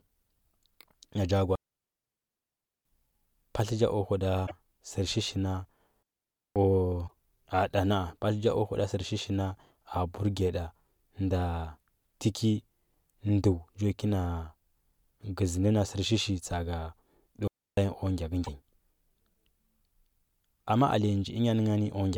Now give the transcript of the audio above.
nan ja gwa patlə nja o huda sərshishi na o a da na. a patlə nja o huda sətshishi na a burgiya da nda tikə ndə njo kino gəzi nə na sərshishi tsa. aga nyi o gyakəgya nyi amma alema nji dn nya nə ngani o